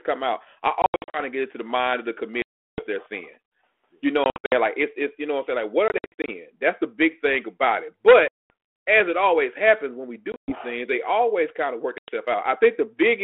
come out, I always try to get into the mind of the committee they're seeing. You know what I'm saying? Like it's it's you know what I'm saying. Like what are they seeing? That's the big thing about it. But as it always happens when we do these things, they always kind of work themselves out. I think the biggest